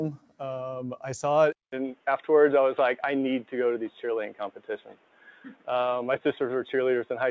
Um, I saw it, and afterwards I was like, I need to go to these cheerleading competitions. Um, my sisters were cheerleaders in high